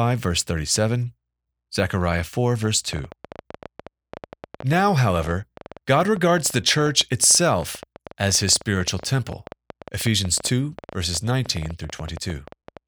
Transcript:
verse 37, Zechariah 4, verse 2. Now, however, God regards the church itself as his spiritual temple. Ephesians 2, verses 19 through 22.